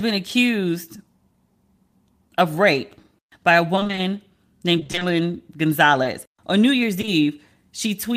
been accused of rape by a woman named Dylan Gonzalez. On New Year's Eve, she